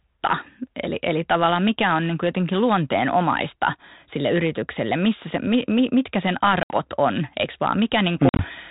uutta. Eli, eli tavallaan mikä on niin kuin jotenkin luonteenomaista sille yritykselle, missä se, mi, mitkä sen arvot on, eikö vaan? Mikä, niin kuin, mm.